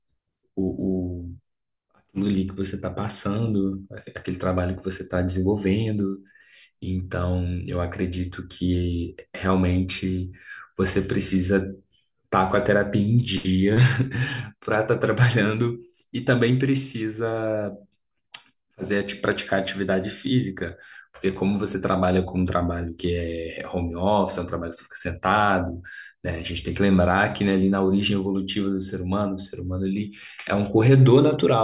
o, o aquilo ali que você está passando, aquele trabalho que você está desenvolvendo. Então, eu acredito que realmente você precisa tá com a terapia em dia para estar trabalhando e também precisa fazer ati- praticar atividade física, porque como você trabalha com um trabalho que é home office, é um trabalho que você fica sentado, né? A gente tem que lembrar que né, ali na origem evolutiva do ser humano, o ser humano ele é um corredor natural,